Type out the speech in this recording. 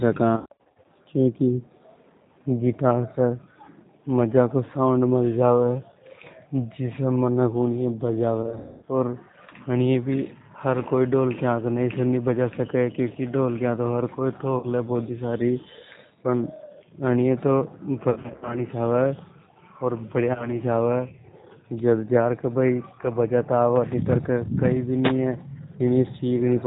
सका। क्योंकि गिटार से मजाकों साउंड मल जावे जिसे मनक ऊनिये बजावे। अर अनिए भी हर कोई ढोलकिया के नई से नि बजा सके कि ढोलकिया तो हर कोई ठोक ले बोदी सारी। पण अनिए तो बजाता आणि चावे अर बढ़िया चावे। ईनिये सिख नि